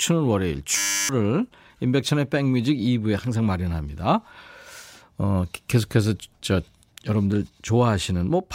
월요일, 춤모를 임백천의 백뮤직 2부에 항상 마련합니다. 어, 계속해서 저 여러분들 좋아하시는 뭐